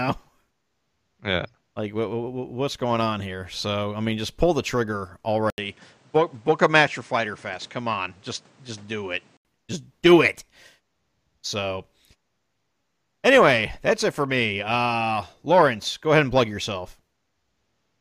know? Yeah. Like, what's going on here? So, I mean, just pull the trigger already. Book book a match for Fyter Fest. Come on, just just do it. Just do it. So, anyway, that's it for me. Uh, Lawrence, go ahead and plug yourself.